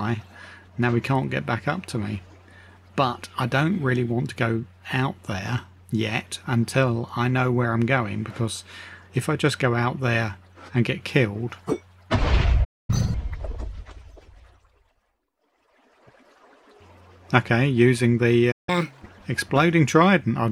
Now he can't get back up to me. But I don't really want to go out there yet until I know where I'm going, because if I just go out there and get killed, Okay, using the uh, exploding trident. I'd